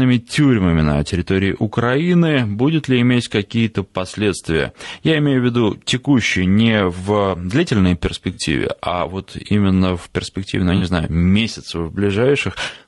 тюрьмами на территории Украины будет ли иметь какие-то последствия? Я имею в виду текущие не в длительной перспективе, а вот именно в перспективе, ну, я знаю, месяцев ближайших